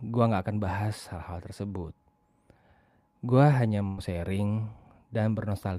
gue gak akan bahas hal-hal tersebut. Gue hanya mau sharing dan bernostalgia